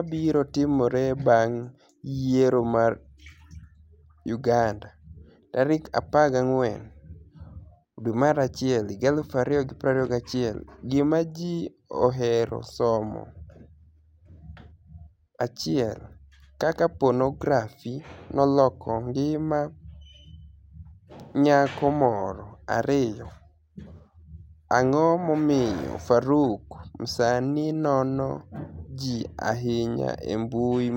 mabiro timore banig' yiero mar Uganida? 14 Janiuar 2021 Gima Ji Ohero Somo 1 Kaka Ponografi noloko nigima niyako moro 2 Anig'o momiyo Faruk Msanii nono ji ahiniya e mbui